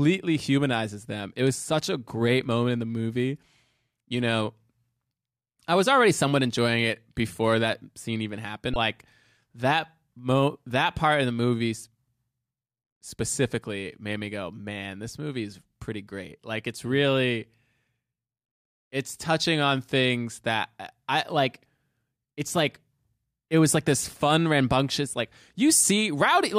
humanizes them. It was such a great moment in the movie. You know, I was already somewhat enjoying it before that scene even happened, like that mo that part of the movie specifically made me go, "Man, this movie is pretty great." Like it's really it's touching on things that uh, I like it's like it was like this fun rambunctious like you see rowdy